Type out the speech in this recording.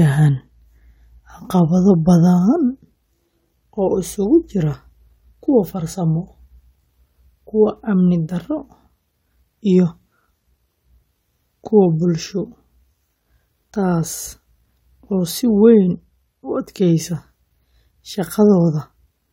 wajahaan caqabado badan oo isugu jira kuwo farsamo, amni, iyo bulsho, taasoo si weyn u adkeysa shaqadooda